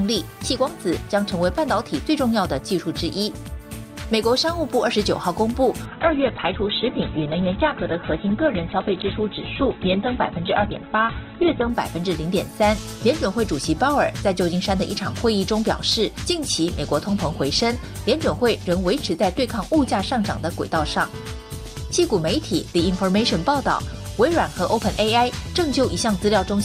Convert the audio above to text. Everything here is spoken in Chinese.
力，细光子将成为半导体最重要的技术之一。美国商务部二十九号公布，二月排除食品与能源价格的核心个人消费支出指数年增百分之二点八，月增百分之零点三。联准会主席鲍尔在旧金山的一场会议中表示，近期美国通膨回升，联准会仍维持在对抗物价上涨的轨道上。西股媒体 The Information 报道。微软和 Open AI 正就一项资料中